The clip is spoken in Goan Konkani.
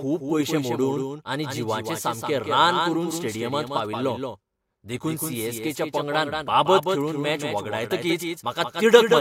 खूब पयशे मोडून आनी जिवाचें सामकें रान करून स्टेडियमांत पाविल्लों, देखून सी. एस. के.च्या पंगडान बाबत खेळून मॅच वगडायतकीच म्हाका तिडक